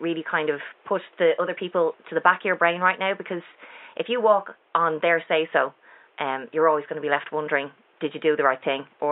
really kind of put the other people to the back of your brain right now because if you walk on their say so, um, you're always going to be left wondering did you do the right thing